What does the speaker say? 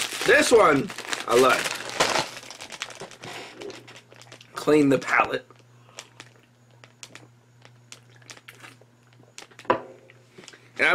this one, I love. Clean the palate. And